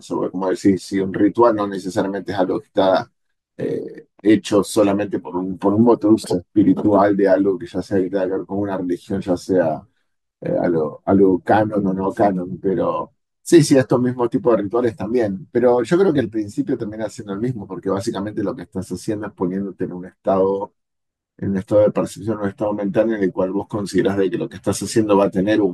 eso, porque como decís, si un ritual no necesariamente es algo que está eh, hecho solamente por un, por un motivo espiritual de algo que ya sea que tenga que ver con una religión, ya sea eh, algo, algo canon o no canon, pero sí, sí, estos mismos tipos de rituales también, pero yo creo que el principio termina siendo el mismo, porque básicamente lo que estás haciendo es poniéndote en un estado en estado de percepción, o un estado mental en el cual vos consideras de que lo que estás haciendo va a tener un,